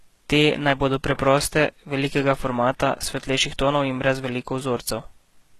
Te naj bodo preproste, velikega formata, svetlejših tonov in brez veliko vzorcev.